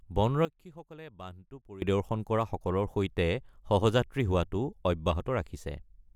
বন ৰক্ষীসকলে বান্ধটো পৰিদৰ্শন কৰা সকলৰ সৈতে সহযাত্ৰী হোৱাটো অব্যাহত ৰাখিছে।